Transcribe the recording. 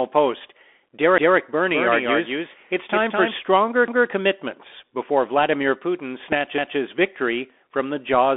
Post, Derek Burney argues it's time for stronger commitments before Vladimir Putin snatches victory from the jaws